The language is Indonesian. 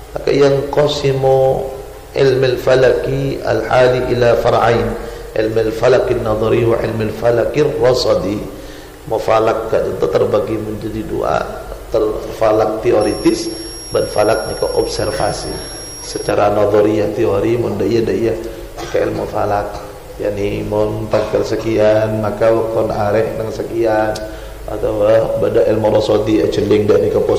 Maka yang qasimu ilmu falaki al-hali ila far'ain. Ilmu falaki nadhari wa ilmu falaki rasadi. Mufalak itu terbagi menjadi dua terfalak teoritis dan falak ke observasi secara nadhariah teori mun daya daya ke ilmu falak yakni mun tangkal sekian maka kon arek nang sekian atau pada eh, ilmu rasadi eh, celing dan ke